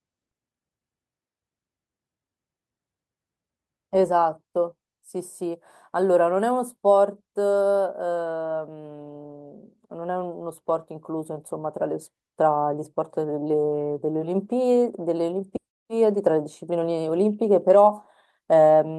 Esatto, sì, sì. Allora, non è uno sport, ehm, non è uno sport incluso, insomma, tra, le- tra gli sport delle, delle Olimpi- delle Olimpiadi, tra le discipline olimpiche, però, ehm,